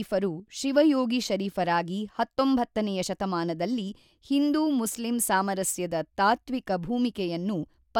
ಶರೀಫರು ಶಿವಯೋಗಿ ಶರೀಫರಾಗಿ ಹತ್ತೊಂಭತ್ತನೆಯ ಶತಮಾನದಲ್ಲಿ ಹಿಂದೂ ಮುಸ್ಲಿಂ ಸಾಮರಸ್ಯದ ತಾತ್ತ್ವಿಕ ಭೂಮಿಕೆಯನ್ನು